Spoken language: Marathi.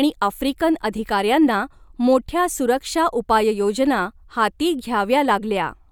आफ्रिकन अधिकार्यांना मोठ्या सुरक्षा उपाययोजना हाती घ्याव्या लागल्या.